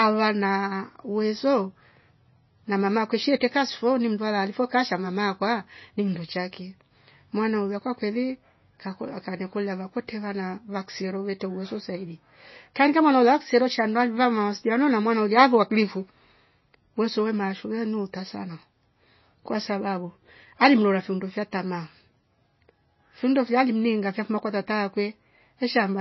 awa na uwezo na mama kusheeteka asfo ni mndu alalifo kashaka mama kwa ni mnduchake mwana uuyuwa kwa kwele kako uuyuwa kane kouyava kutevana vaksie rwertovo wezio zaidi. kainda kama nolwa ksero chanua luva mawasiliano na mwana uliavo wakbimfu. Mwenswo mashu wenuta sama kwasabau alimweura fyunto fyanta ma findo vyali mmnenga vvyafyuma kwanza taakwe ehh shamla